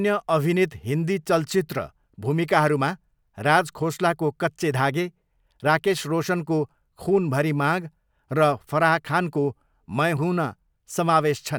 अन्य अभिनीत हिन्दी चलचित्र भूमिकाहरूमा राज खोसलाको कच्चे धागे, राकेश रोशनको खुन भरी माग र फराह खानको मै हूं ना समावेश छन्।